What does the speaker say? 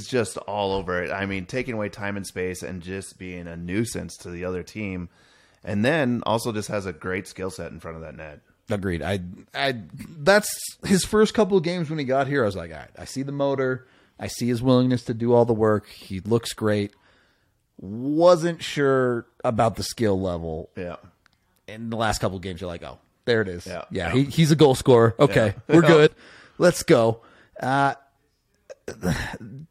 just all over it. I mean, taking away time and space and just being a nuisance to the other team. And then also just has a great skill set in front of that net. Agreed. I, I, that's his first couple of games when he got here. I was like, I see the motor. I see his willingness to do all the work. He looks great. Wasn't sure about the skill level. Yeah. In the last couple of games, you're like, oh, there it is. Yeah. Yeah. yeah. He, he's a goal scorer. Okay. Yeah. We're good. Let's go. Uh,